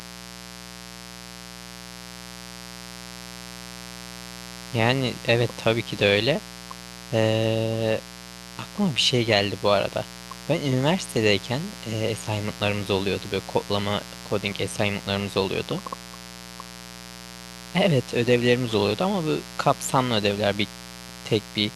Yani evet tabii ki de öyle. Aklıma bir şey geldi bu arada. Ben üniversitedeyken e, assignment'larımız oluyordu. Böyle kodlama, coding assignment'larımız oluyordu. Evet, ödevlerimiz oluyordu ama bu kapsamlı ödevler bir tek bir